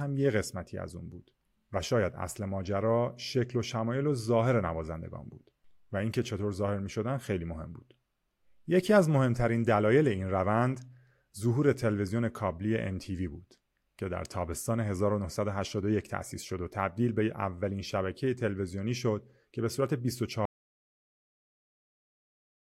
هم یه قسمتی از اون بود و شاید اصل ماجرا شکل و شمایل و ظاهر نوازندگان بود و اینکه چطور ظاهر می شدن خیلی مهم بود. یکی از مهمترین دلایل این روند ظهور تلویزیون کابلی MTV بود که در تابستان 1981 تأسیس شد و تبدیل به اولین شبکه تلویزیونی شد که به صورت 24